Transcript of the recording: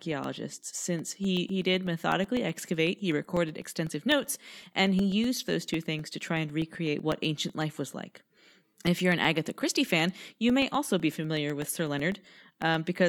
archaeologists since he, he did methodically excavate, he recorded extensive notes, and he used those two things to try and recreate what ancient life was like. If you're an Agatha Christie fan, you may also be familiar with Sir Leonard, um, because